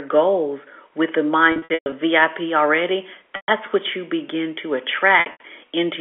goals with the mindset of VIP already, that's what you begin to attract into